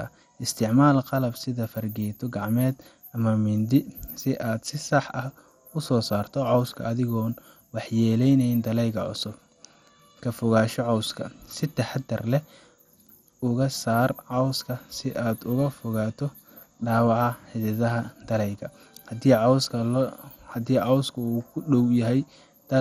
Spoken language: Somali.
ah: Isticmaal qalab sida fargeeto gacmeed ama mindi si aad si sax ah uga saarto cawska adigoon waxyeeleynin dalagyada cusub. Ka Fogaanshaha Cawska: Si taxaddar leh uga saar cawska si aad uga fogaato dhaawaca xididdada dalagyada. Haddii cawska uu ku dhow yahay